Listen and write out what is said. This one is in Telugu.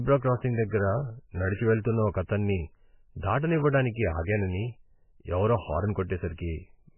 క్రాసింగ్ దగ్గర నడిచి వెళ్తున్న ఒకతణ్ణి దాటనివ్వడానికి ఆగానని, ఎవరో హారన్ కొట్టేసరికి